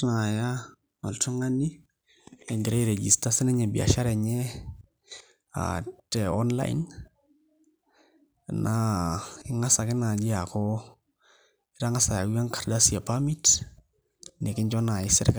naaya oltung'ani egira airegister sininye biashara enye te online naa ing'as ake naai aaku itang'asa ayau enkardasi e permit nikincho naai sirkali